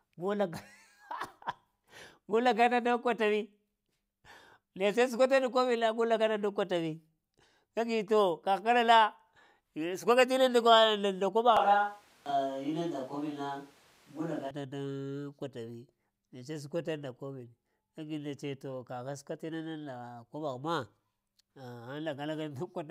gu lag lagata day kwatami netse səkwatav ka gu lagata daŋ kwatami kagi to kagh kana na səkwaka tə inna nda koɓaghna ah inan nda koɓin na gu lagata daŋ daŋ kwatami, netse skwata nda koɓo ahgi ndetse to koghe səkwata nda koɓaghna aghŋ lagalaka day kwatami,